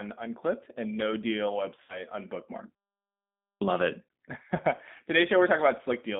unclipped and no deal website unbookmarked. love it. Today's show, we're talking about Slick Deals,